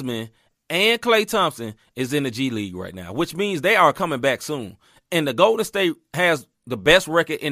and Klay Thompson is in the G League right now, which means they are coming back soon. And the Golden State has the best record in